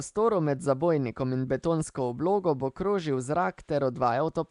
prostoru med zabojnikom in betonsko oblogo bo krožil zrak ter odvajal